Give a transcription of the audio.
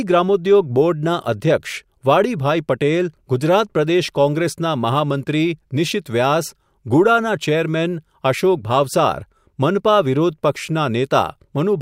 ગ્રામોદ્યોગ બોર્ડના અધ્યક્ષ, વાડીભાઇ પટેલ ગુજરાત પ્રદેશ કોંગ્રેસના મહામંત્રી નિશિત વ્યાસ, ગુડાના ચેરમેન અશોક ભાવસાર, મનપા વિરોધપક્ષના નેતા, મનુભાઈ